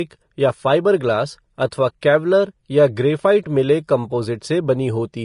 या fibreglass अथवा Kevlar या ग्रेफ़ाइट मिले कंपोज़िट से बनी होती